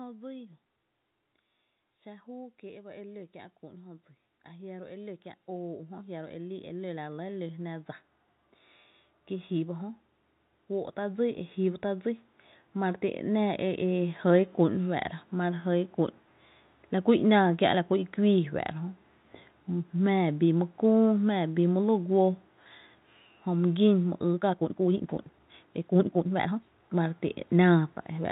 jö dsíí jö xa júu kiee’ ba e ló kiä’ kú’n jö dsii a jia’ ro’ e ló kiä’ óo u jö a jia’ ro e lii ló e la ló jná dsa, kí jí ba jö, juóó’ tá’ dsíí e jí ba tá’ dsíí ma re ti e ‘nⱥⱥ e jɇɇ kú’n re fáá’ra ma re jɇɇ kú’n la kú i ‘náá kiä’ la kú i kuíi re fá’ra jmⱥⱥ bi mý küü jmⱥⱥ bi my lü guó, jö my gín, my yy káá kú’n kúu’n íi’n kú’n e ku’n kú’n re fáá’ra jö ma re ti e ‘naa tá’ e fá’